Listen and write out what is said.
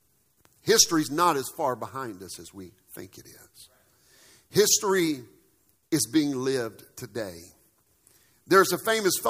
History's not as far behind us as we think it is. History is being lived today. There's a famous